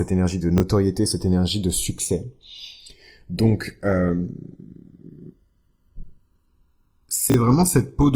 cette énergie de notoriété, cette énergie de succès. Donc euh, c'est vraiment cette peau de